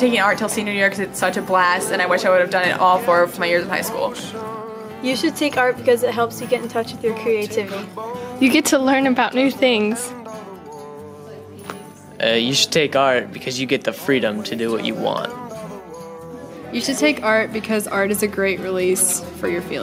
taking art till senior year because it's such a blast and I wish I would have done it all four of my years in high school. You should take art because it helps you get in touch with your creativity. You get to learn about new things. Uh, you should take art because you get the freedom to do what you want. You should take art because art is a great release for your